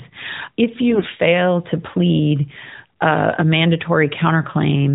If you fail to plead uh, a mandatory counterclaim,